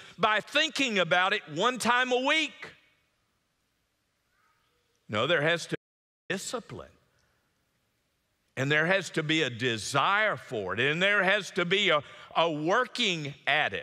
by thinking about it one time a week. No, there has to discipline. And there has to be a desire for it. And there has to be a, a working at it.